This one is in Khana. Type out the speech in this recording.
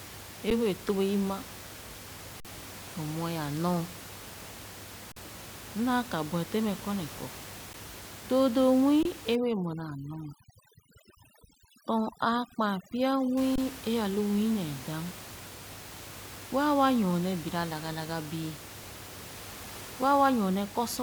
é wɛɛ tobo ima o muɛ a nor m daa ka buefen mɛ korne kɔ doo doo nwii ē wɛɛ wena a nor tɔn aakpa pya nwii ē alu nwii nee dam waa wa nyorne bira lagadaga bii waa wa nyorne doo nu